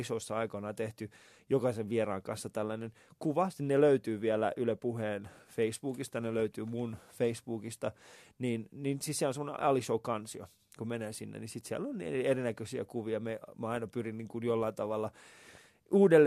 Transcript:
Alisoissa aikoinaan tehty jokaisen vieraan kanssa tällainen kuva, ne löytyy vielä Yle Puheen Facebookista, ne löytyy mun Facebookista, niin, niin siis se on semmoinen Aliso kansio kun menee sinne, niin sitten siellä on erinäköisiä kuvia, me, mä aina pyrin niin kuin jollain tavalla uudelleen